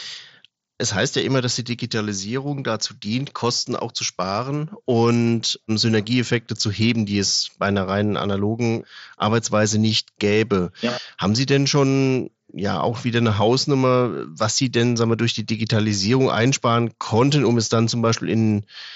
sind. Es heißt ja immer, dass die Digitalisierung dazu dient, Kosten auch zu sparen und Synergieeffekte zu heben, die es bei einer reinen analogen Arbeitsweise nicht gäbe. Ja. Haben Sie denn schon ja auch wieder eine Hausnummer, was Sie denn sagen wir, durch die Digitalisierung einsparen konnten, um es dann zum Beispiel in,